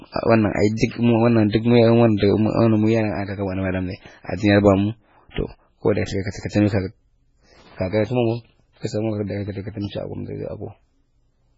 ai wanang ai duk ai daga aka rabamu touch katambi.